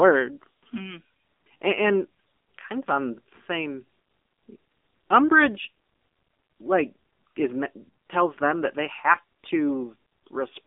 words. Mm. Mm-hmm. And, and, kind of on the same, Umbridge, like is tells them that they have to